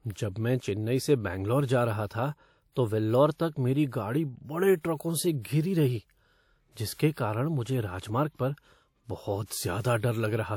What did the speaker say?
जब मैं चेन्नई से बैंगलोर जा रहा था तो वेल्लोर तक मेरी गाड़ी बड़े ट्रकों से घिरी रही जिसके कारण मुझे राजमार्ग पर बहुत ज्यादा डर लग रहा